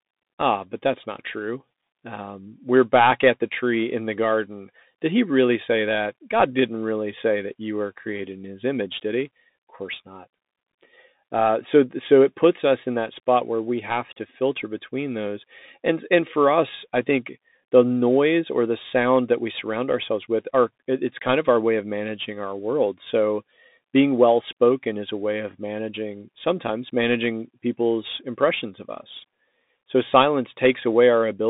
ah but that's not true um, we're back at the tree in the garden did he really say that god didn't really say that you were created in his image did he of course not uh, so so it puts us in that spot where we have to filter between those. And and for us, I think the noise or the sound that we surround ourselves with are it's kind of our way of managing our world. So being well spoken is a way of managing sometimes managing people's impressions of us. So silence takes away our